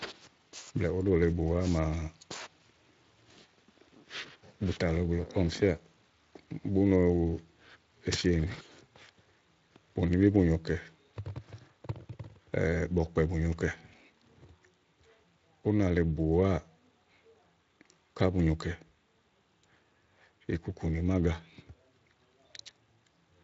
blɛ̀ɛ óɖò lèe bùwá màa bù tà lɔ iblɔ ɔmi fíà, bù no, efi ènì bùnibì bù nyokɛ, bɔ̀kpɛ̀ bù nyokɛ. únà lèe bùwáà, ká bù nyokɛ ìkùkù nì máàgá